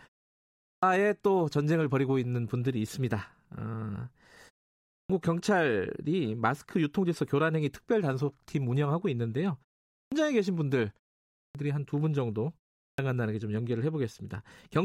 또 전쟁을 벌이고 있는 분들이 있습니다. 어, 전국 경찰이 마스크 유통질서 교란행위 특별 단속팀 운영하고 있는데요. 현장에 계신 분들 저희들이 한 두 분 정도 간단간단하게 좀 연결을 해보겠습니다. 경기